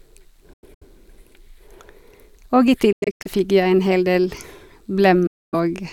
Og i tillegg så fikk jeg en hel del blemmer og